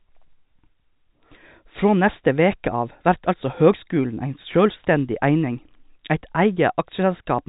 Frå neste veke av vert altså høgskulen ei sjølvstendig eining, eit eige aksjeselskap